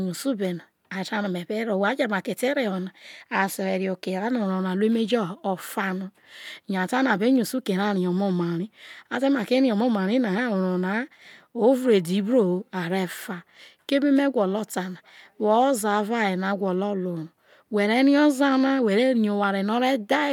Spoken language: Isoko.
no a je ma te reho na asoheroke orro no yo a ta no̱ a be na usure a rie omomara keme me givolo ta na woho oza avo aya no a gwolo lu orro who re rie oza na who ve rie oware no o re